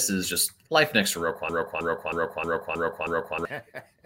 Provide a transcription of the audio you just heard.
is just life next to Roquan